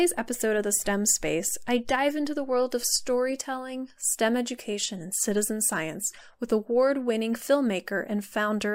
episode of the STEM Space, I dive into the world of storytelling, STEM education, and citizen science with award winning filmmaker and founder